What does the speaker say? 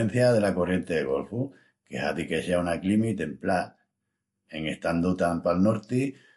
infrugencia dela corrienti del golfu que hazi que sea una climi templá. En estandu tan pal norti